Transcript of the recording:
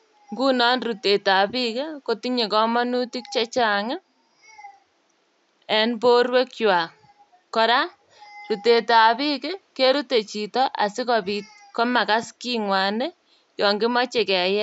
Ngunon rutetab biik kotinye komonutik chechang' ii en borwekwak, kora rutetab biik ii, kerute chito asimakas king'wan ii yon kimoche keyech